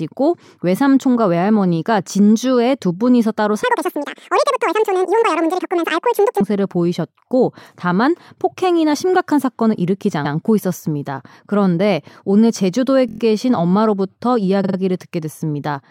계시고 외삼촌과 외할머니가 진주에 두 분이서 따로 살고 계셨습니다. 어릴 때부터 외삼촌은 이혼과 여러 문제를 겪으면서 알코올 중독 증세를 보이셨고 다만 폭행이나 심각한 사건을 일으키지 않고 있었습니다. 그런데 오늘 제주도에 계신 엄마로부터 이야기를 듣게 됐습니다.